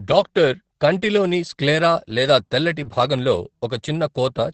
doctor కంటిలోని sclera లేదా తెల్లటి భాగంలో ఒక చిన్న కోత